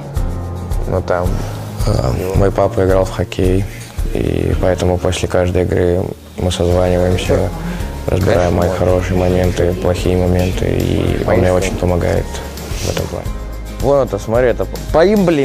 Ну, там э, мой папа играл в хоккей, и поэтому после каждой игры мы созваниваемся, разбираем мои хорошие моменты, плохие моменты, и он мне очень помогает в этом плане. Вон это, смотри, это по Имблеме